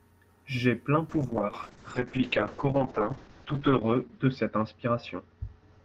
J’ai plein pouvoir... répliqua Corentin, tout heureux de cette inspiration.